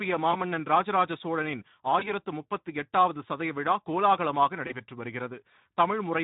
மாமன்னன் ராஜராஜ சோழனின் ஆயிரத்து முப்பத்தி எட்டாவது சதய விழா கோலாகலமாக நடைபெற்று வருகிறது தமிழ்